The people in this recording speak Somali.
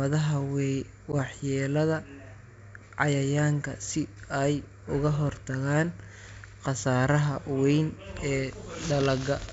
waxyeelada cayayaanka si ay uga hortagaan khasaaraha weyn ee dalagga.